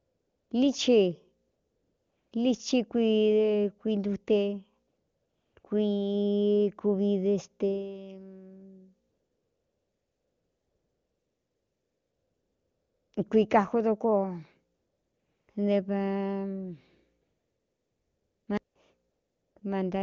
Lii lici kuikuintute kui kuvi d stekui kajo doko n